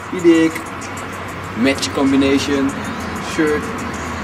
Idik, match combination, shirt,